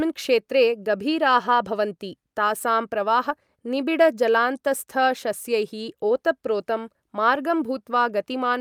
क्षेत्रे गभीराः भवन्ति, तासां प्रवाहः निबिड जलान्तस्थशस्यैः ओतप्रोतं मार्गं भूत्वा गतिमान्